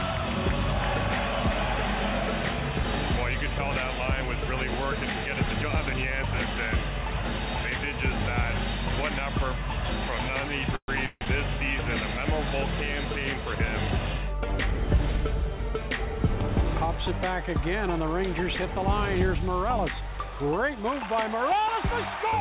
Well, you could tell that line was really working to get it to Jonathan Yantsis, and they did just that. What an effort from Nani Bree this season, a memorable campaign for him. Pops it back again, and the Rangers hit the line. Here's Meireles. Great move by Meireles to score!